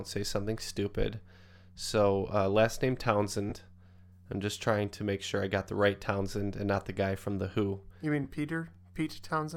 say something stupid. So uh, last name Townsend. I'm just trying to make sure I got the right Townsend and not the guy from the Who. You mean Peter Pete Townsend?